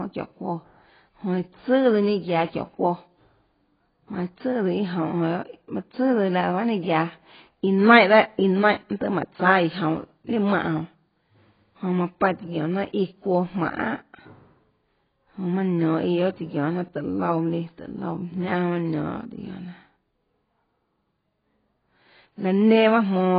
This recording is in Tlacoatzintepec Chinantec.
jonã çiónhå çuoã jonã iã tsøà ninâ guiaå çióhå çuoã manã tsøà íã jounhå jonã guiohàtsøà juahà ninâ guiaå íã naínhã dehâ íã naínhãmønâ øhê mánhå tsáâ íã jounhå lià mánhã jonãjonã manã páã tiã guiónå jnanà íã çuoãjmánhånh jonã manã nionå íã guiohà tiã guiónå jnanà tùhå loúã líãtùhå loúã líãmønâ jniánã jonãnionå guiohà tiã guiónå jnanàlaã nenã pahâ jmonå